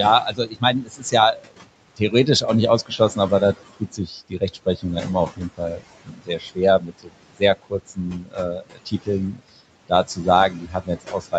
Ja, also ich meine, es ist ja theoretisch auch nicht ausgeschlossen, aber da tut sich die Rechtsprechung ja immer auf jeden Fall äh, sehr schwer mit so sehr kurzen äh, Titeln da zu sagen, die haben jetzt ausreichend